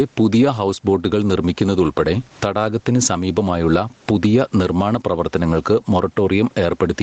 പുതിയ ഹൌസ്ബോട്ടുകൾ നിർമ്മിക്കുന്നത് ഉൾപ്പെടെ തടാകത്തിന് സമീപമായുള്ള പുതിയ നിർമ്മാണ പ്രവർത്തനങ്ങൾക്ക് മൊറട്ടോറിയം ഏർപ്പെടുത്തിയിട്ടുണ്ട്.